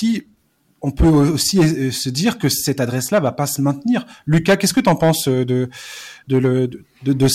on peut aussi se dire que cette adresse-là va pas se maintenir. Lucas, qu'est-ce que tu en penses de, de, de